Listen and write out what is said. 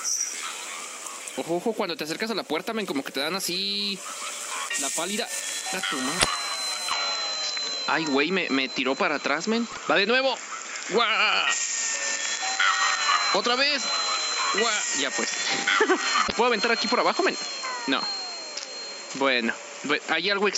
Ojo, ojo, cuando te acercas a la puerta, men, como que te dan así la pálida. Ay, güey, me, me tiró para atrás, men. Va de nuevo. Otra vez. Ya pues. puedo aventar aquí por abajo, men? No. Bueno, hay algo